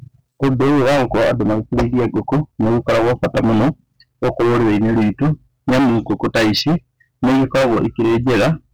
Ũndũ ũyũ ya gũkorwo andũ magĩkĩrĩithia ngũkũ, nĩ ũgĩkoragwo bata mũno, gũkũ rũrĩrĩ-inĩ rwitũ, nĩ amu ngũkũ taici nĩ igĩkoragwo ikĩrĩ njega,